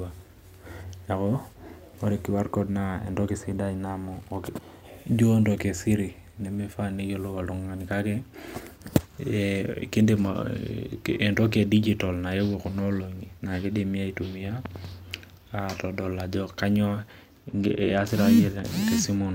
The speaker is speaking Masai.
neaku entoki sidai amu ijo entoki esiri nimifaa peyiolou oltungani atadol ajo kanyio iasita tesimu